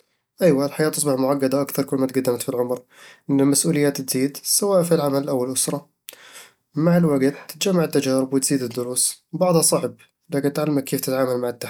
أيوه، الحياة تصبح معقدة أكثر كلما تقدمت في العمر، لأن المسؤوليات تزيد، سواء في العمل أو الأسرة مع الوقت، تتجمع التجارب وتزيد الدروس، وبعضها صعب، لكن تعلمك كيف تتعامل مع